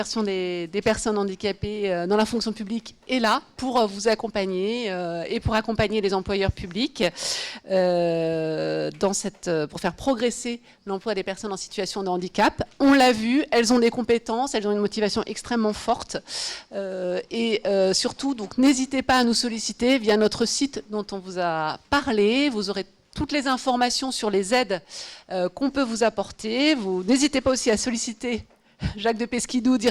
l'insertion des, personnes handicapées euh, dans la fonction publique est là pour euh, vous accompagner euh, et pour accompagner les employeurs publics dans cette, pour faire progresser l'emploi des personnes en situation de handicap. On l'a vu, elles ont des compétences, elles ont une motivation extrêmement forte. et surtout, donc n'hésitez pas à nous solliciter via notre site dont on vous a parlé. Vous aurez toutes les informations sur les aides euh, qu'on peut vous apporter. Vous n'hésitez pas aussi à solliciter Jacques de Pesquidou,